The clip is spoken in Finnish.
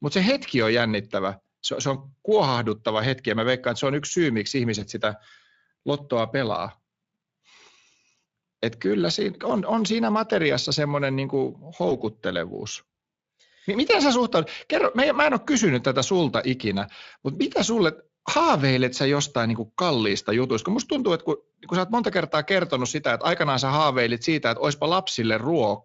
Mutta se hetki on jännittävä. Se, se on kuohahduttava hetki ja mä veikkaan, että se on yksi syy, miksi ihmiset sitä lottoa pelaa. Et kyllä siinä, on, on siinä materiassa semmoinen niinku houkuttelevuus. Miten sä suhtaudut? Kerro, mä en ole kysynyt tätä sulta ikinä, mutta mitä sulle, haaveilet sä jostain niin kuin kalliista jutuista? Kun musta tuntuu, että kun, kun niinku sä oot monta kertaa kertonut sitä, että aikanaan sä haaveilit siitä, että oispa lapsille ruokaa,